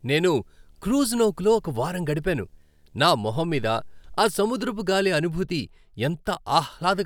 నేను క్రూయిజ్ నౌకలో ఒక వారం గడిపాను, నా మొహం మీద ఆ సముద్రపు గాలి అనుభూతి ఎంత ఆహ్లాదకరంగా